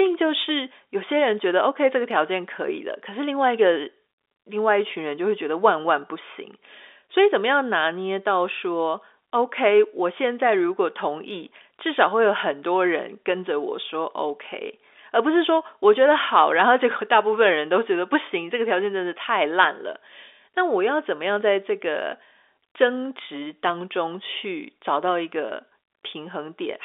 定就是有些人觉得 OK 这个条件可以了，可是另外一个另外一群人就会觉得万万不行。所以怎么样拿捏到说 OK，我现在如果同意。至少会有很多人跟着我说 “OK”，而不是说我觉得好，然后结果大部分人都觉得不行，这个条件真的太烂了。那我要怎么样在这个争执当中去找到一个平衡点，